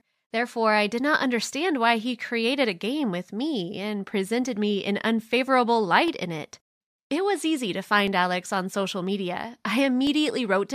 Therefore, I did not understand why he created a game with me and presented me an unfavorable light in it. It was easy to find Alex on social media. I immediately wrote to